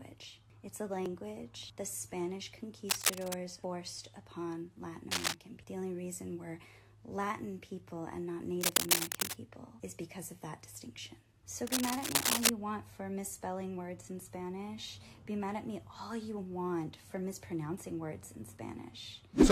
language. It's a language the Spanish conquistadors forced upon Latin American. The only reason we're Latin people and not Native American people is because of that distinction. So be mad at me all you want for misspelling words in Spanish. Be mad at me all you want for mispronouncing words in Spanish. So